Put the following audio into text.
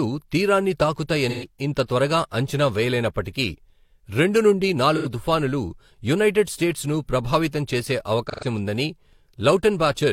తీరాన్ని తాకుతాయని ఇంత త్వరగా అంచనా వేయలేనప్పటికీ, రెండు నుండి నాలుగు తుఫానులు యునైటెడ్ స్టేట్స్ను ప్రభావితం చేసే అవకాశం ఉందని లౌటెన్బాచెర్